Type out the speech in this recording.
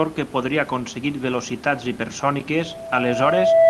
que podria aconseguir velocitats hipersòniques, aleshores